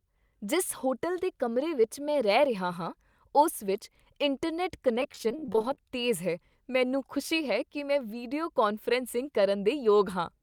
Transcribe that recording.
ਜਿਸ ਹੋਟਲ ਦੇ ਕਮਰੇ ਵਿੱਚ ਮੈਂ ਰਹਿ ਰਿਹਾ ਹਾਂ, ਉਸ ਵਿੱਚ ਇੰਟਰਨੈੱਟ ਕੁਨੈਕਸ਼ਨ ਬਹੁਤ ਤੇਜ਼ ਹੈ ਮੈਨੂੰ ਖੁਸ਼ੀ ਹੈ ਕਿ ਮੈਂ ਵੀਡੀਓ ਕਾਨਫਰੰਸਿੰਗ ਕਰਨ ਦੇ ਯੋਗ ਹਾਂ